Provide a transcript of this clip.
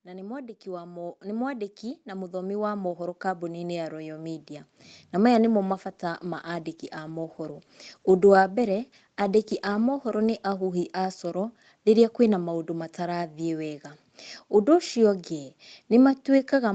Na nĩ mwandĩki wa , nĩ mwandĩki na mũthomi wa mohoro kambuni-inĩ ya royal media. Na maya nĩmo mabata ma andĩki a mohoro. Ũndũ wa mbere, andĩki a mohoro nĩ ahuhi a coro rĩrĩa kwĩna maũndũ matarathiĩ wega. Ũndũ ũcio ũngĩ, nĩmatuĩkaga